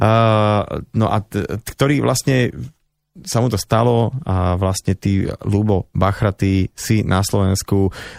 Uh, no a t- ktorý vlastne sa mu to stalo a vlastne ty, Lubo Bachra, si na Slovensku uh,